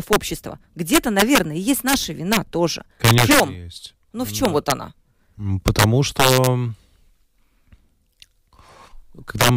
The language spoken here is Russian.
общества, где-то, наверное, есть наша вина тоже. Конечно, в чем? есть. Ну, в чем да. вот она? Потому что когда мы